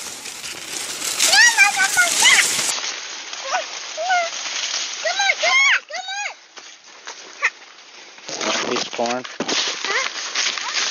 It's corn.